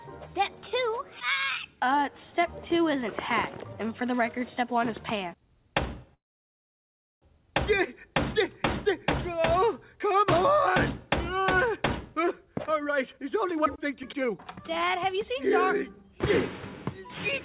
step two, hat. Uh, step two isn't hat. And for the record, step one is pan. Right, There's only one thing to do. Dad, have you seen Doc?